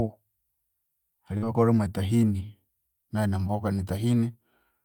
hali eyabakahulhamu Tahini, nayu nimboka nitahini